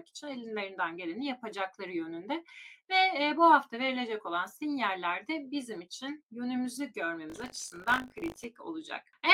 için elinlerinden geleni yapacakları yönünde ve e, bu hafta verilecek olan sinyaller de bizim için yönümüzü görmemiz açısından kritik olacak.